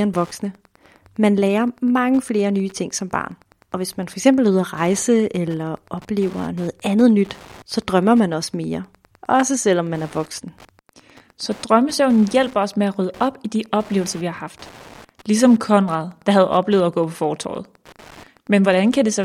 end voksne. Man lærer mange flere nye ting som barn. Og hvis man fx er ude at rejse eller oplever noget andet nyt, så drømmer man også mere. Også selvom man er voksen. Så drømmesøvnen hjælper os med at rydde op i de oplevelser, vi har haft. Ligesom Konrad, der havde oplevet at gå på fortorvet. Men hvordan kan det så